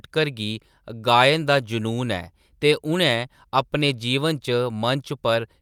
जाटकर गी गायन दा जुनून ऐ ते उ’नैं अपने जीवन च मंच पर